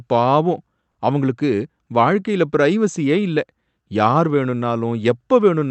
பாவம்! அவங்களுக்கு வாழ்க்கைல பிரைவசியே இல்ல, யார் வேணும்னாலும் எப்ப